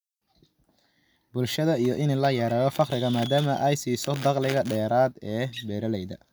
bulshada iyo in la yareeyo faqriga, maadaama ay siiso dakhli dheeraad ah beeralayda.